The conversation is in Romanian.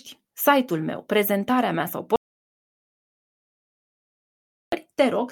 site-ul meu, prezentarea mea sau întrebări, te rog